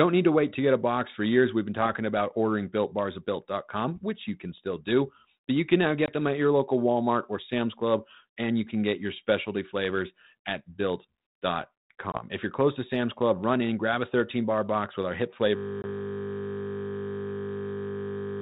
don't need to wait to get a box. For years, we've been talking about ordering built bars at built.com, which you can still do. But you can now get them at your local Walmart or Sam's Club, and you can get your specialty flavors at built.com. If you're close to Sam's Club, run in, grab a 13 bar box with our hip flavors, churro